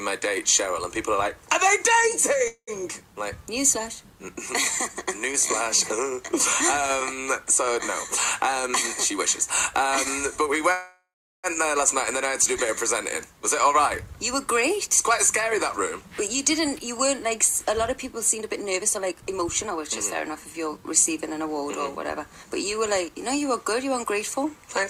and my date Cheryl, and people are like, "Are they dating?" Like newsflash. newsflash. um, so no, um, she wishes. Um, but we went there last night, and then I had to do a bit of presenting. Was it all right? You were great. It's quite scary that room. But you didn't. You weren't like a lot of people seemed a bit nervous or like emotional, which is just mm-hmm. fair enough if you're receiving an award mm. or mm-hmm. whatever. But you were like, you know, you were good. You were grateful. Thanks.